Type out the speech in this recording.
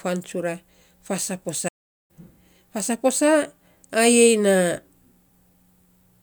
fan tsura, faa saposa. Faa saposa ayei na,